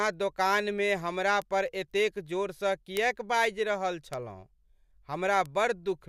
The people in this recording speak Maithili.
दोकानमे हमरा पर एतेक जोरसँ किएक बाजि रहल छलहुँ, हमरा बड़ दुख